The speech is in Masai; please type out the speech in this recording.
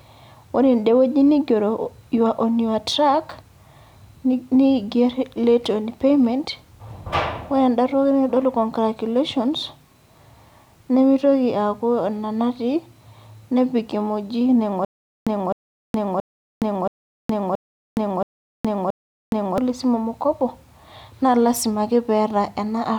ore ende wueji nigero you're on your track, niger late on payment, ore enda toki naitodolu congratulations ,nimitoki aaku ina natii, nepik emoji naing'orita nibol esimu e mkopo, na lasima ake peeta ena